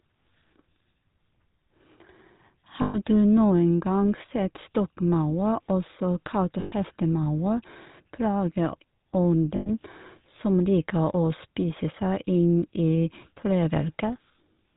Har du noen gang sett stokkmaur, også kalt hestemaur, plageånden som liker å spise seg inn i treverket?